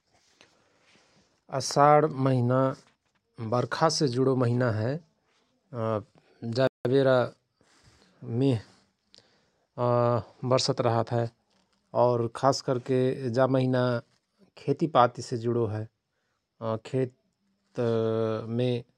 असाढ महिना बर्खासे जुणो महिना हय जा बेरा मेह बर्षत रहत हय और खास करके जा महिना खेती पातिसे जुणो हय खेत मे